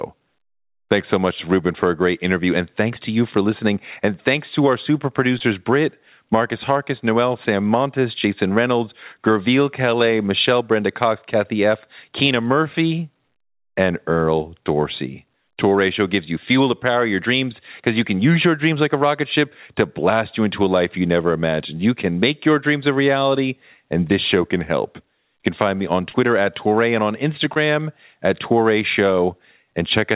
Thanks so much, Ruben, for a great interview. And thanks to you for listening. And thanks to our super producers, Britt, Marcus Harkis, Noel, Sam Montes, Jason Reynolds, Gerville Calais, Michelle, Brenda Cox, Kathy F., Keena Murphy, and Earl Dorsey. Tour Ratio gives you fuel to power your dreams because you can use your dreams like a rocket ship to blast you into a life you never imagined. You can make your dreams a reality, and this show can help. You can find me on Twitter at Toure and on Instagram at Toure Show and check